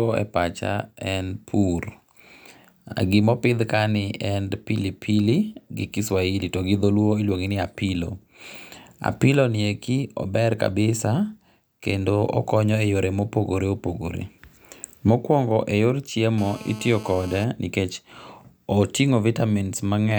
e pacha en pur. Gima opidh kaeni en pilipili gi Kiswahili to gidholuo iluonge ni apilo. Apilo nieki ober kabisa kendo okonyo eyore mopogore opogore. Mokuongo eyor chiemo itiyo kode nikech tingo vitamins mang'eny